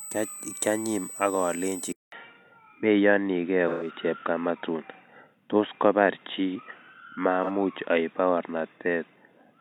kianyim okolenjin ge "Meyoni ge chepkamatuni ." tos kobar chi. Maamuch oip paornatet